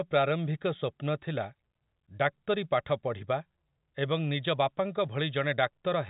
ପ୍ରାରମ୍ଭିକ ସ୍ୱପ୍ନ ଥିଲା ଡାକ୍ତରୀ ପାଠ ପଢ଼ିବା ଏବଂ ନିଜ ବାପାଙ୍କ ଭଳି ଜଣେ ଡାକ୍ତର